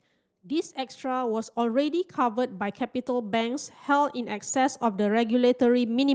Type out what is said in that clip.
this extra was already covered by capital banks held in excess of the regulatory minimum